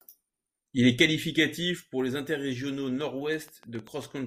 Il est qualificatif pour les Interrégionaux Nord-Ouest de cross-country.